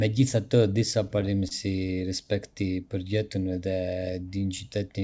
Megjithatë, disa parime si respekti për jetën edhe dinjitetin